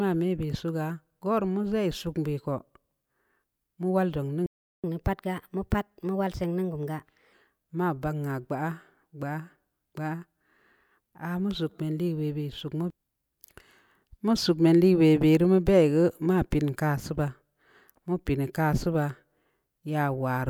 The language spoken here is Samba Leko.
ma mə bə suga goromə bə subbə ku mu wal duung nən nən pat ga mu pat mu wal say nun bunga ma gbang a gba-gba-gba amu supə də bəbə suk mu mu suk mə də bəbə remu bə gue ma pəən ka səiba mu pəəni ika suba ya warugue